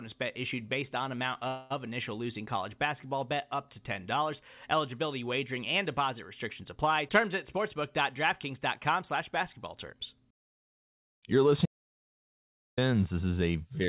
bet issued based on amount of initial losing college basketball bet up to $10. Eligibility, wagering, and deposit restrictions apply. Terms at sportsbook.draftkings.com slash basketball terms. You're listening Fins. This is a very